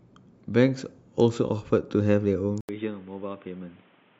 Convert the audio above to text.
banks also offered to have their own version of mobile payments